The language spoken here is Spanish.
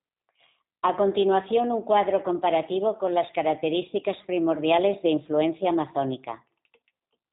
A continuación un cuadro comparativo con las características primordiales de influencia amazónica.